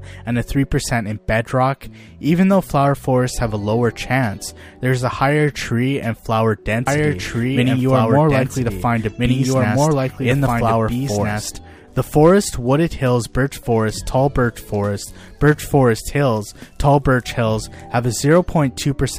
and a 3% in bedrock. Even though flower forests have a lower chance, there's a higher tree and flower density, meaning you are more likely to find a bee's nest in the flower forest. The forest, wooded hills, birch forest, tall birch forest, Birch forest hills, tall birch hills, have a 0.2%